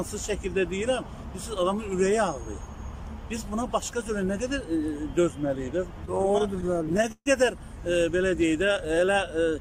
amansız şekilde deyirəm, siz adamın ürəyi ağrıyır. Biz buna başka türlü ne kadar e, dözməliydik? Doğrudur bəli. ne kadar e, belə deyək də, elə e,